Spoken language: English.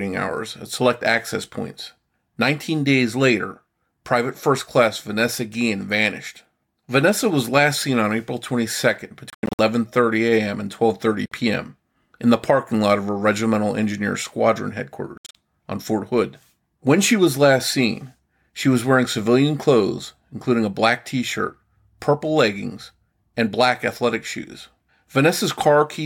hours at select access points. 19 days later, Private First Class Vanessa Guillen vanished. Vanessa was last seen on April 22nd between 11:30 a.m. and 12:30 p.m. in the parking lot of her Regimental Engineer Squadron headquarters on Fort Hood. When she was last seen, she was wearing civilian clothes, including a black t-shirt, purple leggings, and black athletic shoes. Vanessa's car